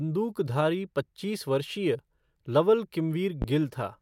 बंदूकधारी पच्चीस वर्षीय लवल किमवीर गिल था।